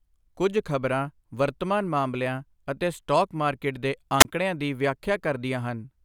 ਕੁੱਝ ਖ਼ਬਰਾਂ ਵਰਤਮਾਨ ਮਾਮਲਿਆਂ ਅਤੇ ਸਟਾਕ ਮਾਰਕੀਟ ਦੇ ਅੰਕੜਿਆਂ ਦੀ ਵਿਆਖਿਆ ਕਰਦੀਆਂ ਹਨ।